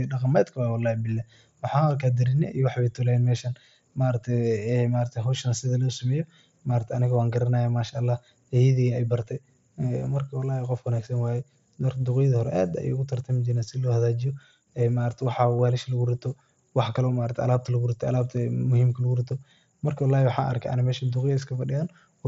dhaqameed meshan, waxan arka darinyo iyo wax ayey tolayan meshan, howshan sidhaa losumeyo maaragtaye aniga wan garanaya Masha ALLAH ayeydey yaa ibarte marka duqeydi hore aad bey ugu tartami jiren sidha loo jagajiyo marka maaragtaye waxa walisha lagu rito ,alabta kale oo muhimka lagu rito marka wallahi ani waxan arka mesha duqey iska fadiyan oo